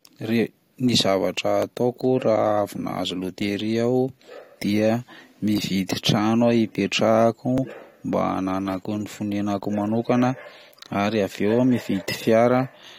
Re- ny zavatra ataoko raha avy nahazo loteria aho dia mividy trano aho hipetrahako mba hananako ny fonenako manokana ary avy eo mividy fiara